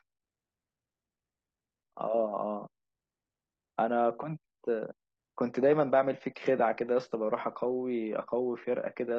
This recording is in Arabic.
اه اه انا كنت كنت دايما بعمل فيك خدعة كده يا اسطى بروح اقوي اقوي فرقة كده يا